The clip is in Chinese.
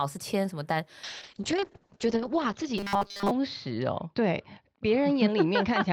师签什么单，你就会觉得哇，自己好充实哦，对。别人眼里面看起来